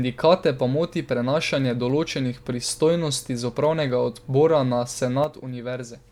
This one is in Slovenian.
Sindikate pa moti prenašanje določenih pristojnosti z upravnega odbora na senat univerze.